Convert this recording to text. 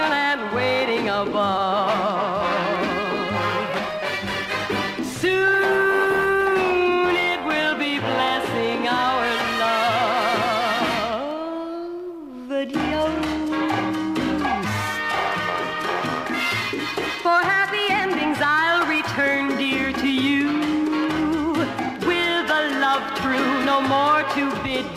and waiting above. Soon it will be blessing our love. The For True, no more to bid